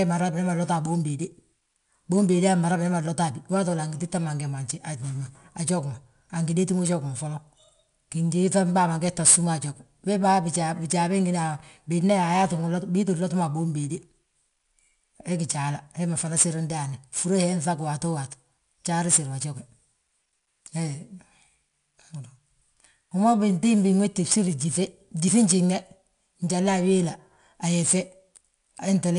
gema raa sam bilot ma a bonbéede, bombéede ma raa biman lota a bi, waati wola angi tita mange haji ma, ajogi ma, angi déti mo jogi ma foloŋ. Gimbiiŧambàa ma ngeta súm a joge, wee bijaa ma yaama bii tti lot ma a bombéede, he gí jaala, hee ma fana siri ndaani. Fúre he binŧagi waatowaati, jali he siri ndaan, jala sira a joge. Wi ma bintiimbi húriti gsire gyíŧe, gyíŧi njiŋne njala awéla, ayefe